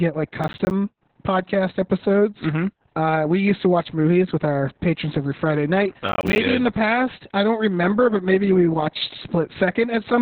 get like custom podcast episodes. Mm-hmm. Uh, we used to watch movies with our patrons every Friday night. Ah, maybe did. in the past, I don't remember, but maybe we watched Split Second at some